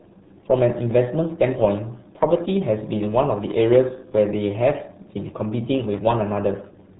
from an investment standpoint property has been one of the areas where they have been competing with one another